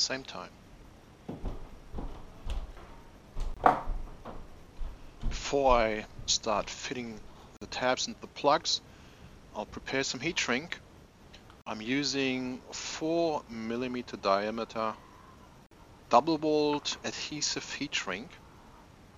same time. before I start fitting the tabs into the plugs, I'll prepare some heat shrink. I'm using 4 millimeter diameter double walled adhesive heat shrink